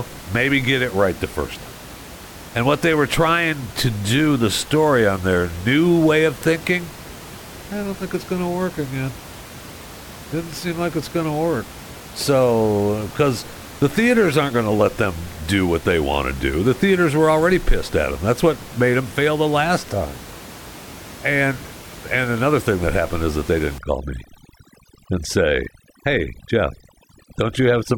Maybe get it right the first time. And what they were trying to do, the story on their new way of thinking, I don't think it's going to work again. Didn't seem like it's going to work. So, because the theaters aren't going to let them do what they want to do. The theaters were already pissed at them. That's what made them fail the last time. And and another thing that happened is that they didn't call me and say, "Hey, Jeff, don't you have some